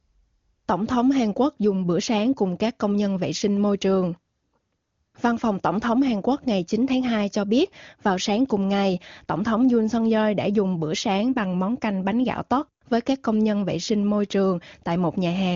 Tổng thống Hàn Quốc dùng bữa sáng cùng các công nhân vệ sinh môi trường. Văn phòng Tổng thống Hàn Quốc ngày 9 tháng 2 cho biết, vào sáng cùng ngày, Tổng thống Yoon sung yeol đã dùng bữa sáng bằng món canh bánh gạo tót với các công nhân vệ sinh môi trường tại một nhà hàng